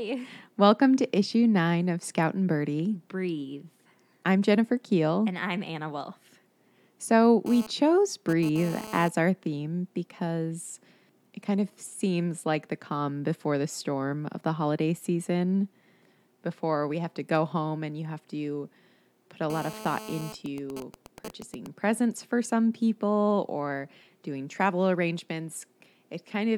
Welcome to issue nine of Scout and Birdie. Breathe. I'm Jennifer Keel. And I'm Anna Wolf. So we chose Breathe as our theme because it kind of seems like the calm before the storm of the holiday season, before we have to go home and you have to put a lot of thought into purchasing presents for some people or doing travel arrangements. It kind of